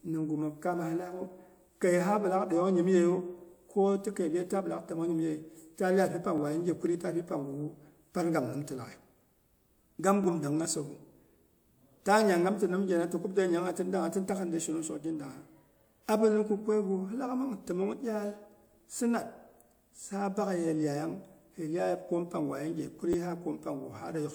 nimgu map kaama laghu. Kei habilak deiyong nyimyeiyu, koti kei ɓyeet ta iyai pi panggwa yinghe kuri ta pi pangwu wu, pan gam nimtɨ laghai, gam gum danghasewu. Taa nyanggam ti nim ghena ti kuyb de nyangha tin dangha, tin tak hinde shinungshokgha gin dangha. Abini kukweigu hilak mang təmong iyal, sinat sa bakye iyayang si iyaya kwoom pang gwa yinghe kuri sa kwoom pangu ha de yok